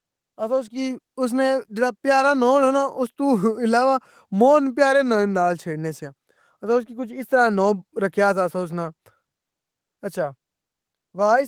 اساں اُسکی اُسنے جیڑا پیارا نو ہونا نہ اُس توں علاوہ مون پیارے نال چھیڑنے سیا، اساں اُسکی کچھ اِس طرح نو رکھیا سہ اُس ناں ۔ اچھا ہوا اِس